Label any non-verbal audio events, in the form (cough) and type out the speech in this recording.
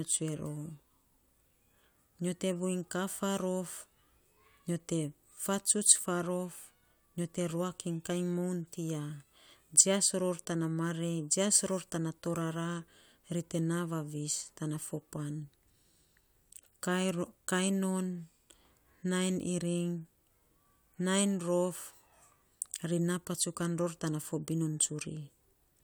tsue ror. Nyo te buiny kaa faarof nyo te fatsuts farof. Nyo te buiny kaa faarof nyo te fatsuts farof. Nyo te ruak iny kain moun tiya, jias ror tana marei, jias ror tana torara. Ri te naa vavis tan fo pan kainy (hesitation) kainy non nainy iring, nainy rof, ri naa patsukan ror tana fo binun tsuri.